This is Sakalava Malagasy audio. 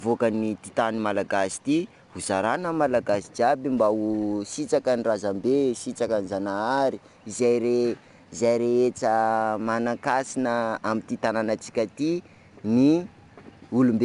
avoakan'ity tany Malagasy ity hozarana amin'ny Malagasy jiaby mba ho sitrakan'ny razambe, sitrakan-janahary izay re- izay rehetra manan-kasina amty tananatsika ty ny olombelona